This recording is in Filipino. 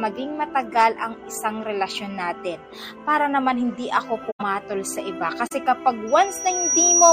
maging matagal ang isang relasyon natin. Para naman hindi ako pumatol sa iba. Kasi kapag once na hindi mo